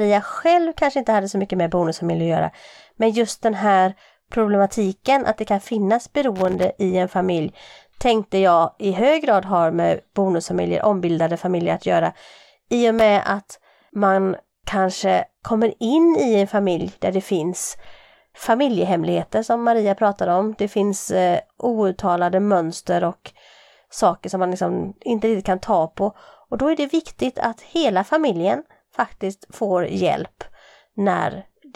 själv kanske inte hade så mycket med bonusfamiljer att göra, men just den här problematiken att det kan finnas beroende i en familj tänkte jag i hög grad har med bonusfamiljer, ombildade familjer att göra. I och med att man kanske kommer in i en familj där det finns familjehemligheter som Maria pratade om. Det finns eh, outtalade mönster och saker som man liksom inte riktigt kan ta på. Och då är det viktigt att hela familjen faktiskt får hjälp när